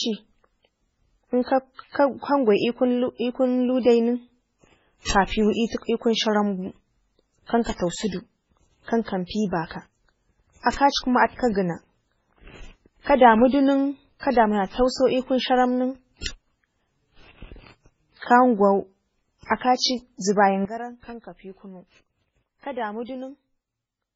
inkagwe ikun ikun ikun ludayu nen kapiwu ikun dlaramgu kanka tausudu kan kanpi baka akaci kuma atka gɘna kadamudu nen ka damuna tauso ikun dlaramgu nen kan gwau akaci zebayin garan kankapi kunu kadamu du nen